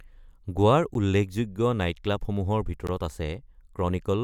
গোৱাৰ উল্লেখযোগ্য নাইটক্লাবসমূহৰ ভিতৰত আছে ক্ৰনিকল,